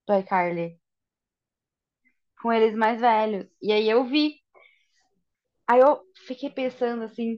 do iCarly, com eles mais velhos. E aí eu vi. Aí eu fiquei pensando assim.